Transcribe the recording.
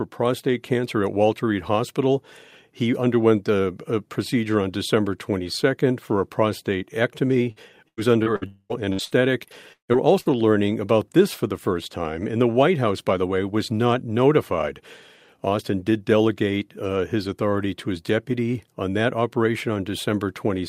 prostate cancer at Walter Reed Hospital. He underwent a, a uh, procedure on December 22nd for a prostatectomy. He was under a anesthetic. And we're also learning about this for the first time. And the White House, by the way, was not notified. Austin did delegate uh, his authority to his deputy on that operation on December